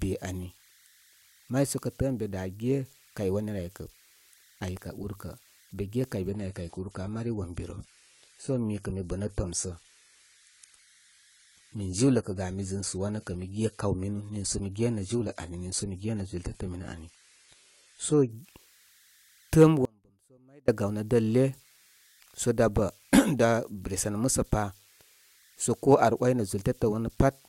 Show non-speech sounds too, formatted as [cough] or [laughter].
be ani. Maysə kə təə ən be dage kay wani rə áykó ay kə urkə be ge kay beni ayrəkə áykə ur kə aa mari wombi rə. So mi kə mi bənə tomso, min jiwlə kə gami gɨnsə wamə kə mi ge kaw minu niisə mi genə jiwlə ani, niisə mi genə gúltetə minə ani. So, təəm dá gawnə dəle sə dá bə [noise] dá resənə musəpa so ko ar waynə zúltetə wanə pat